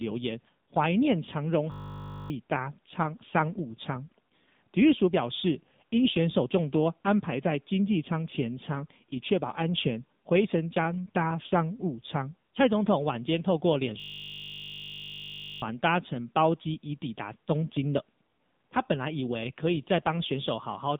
留言。怀念长荣以搭舱商务舱，体育署表示，因选手众多，安排在经济舱前舱，以确保安全。回程将搭商务舱。蔡总统晚间透过脸团搭乘包机已抵达东京了。他本来以为可以再帮选手好好